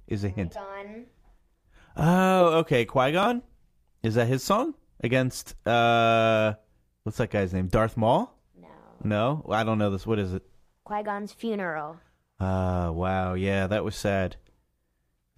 is a hint. Qui-Gon. Oh, okay. Qui Gon? Is that his song? Against, uh, what's that guy's name? Darth Maul? No. No? I don't know this. What is it? Qui Gon's funeral. uh, wow. Yeah, that was sad.